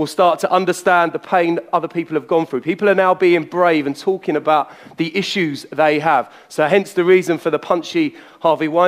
will start to understand the pain other people have gone through. People are now being brave and talking about the issues they have. So, hence the reason for the punchy Harvey